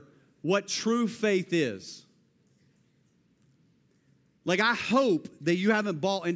what true faith is. Like, I hope that you haven't bought